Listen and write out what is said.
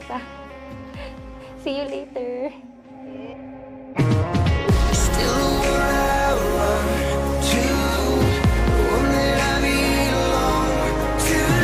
ka. See you later.